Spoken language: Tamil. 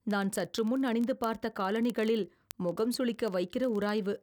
நான் சற்று முன் அணிந்து பார்த்த காலணிகளில் முகம் சுளிக்க வைக்கிற உராய்வு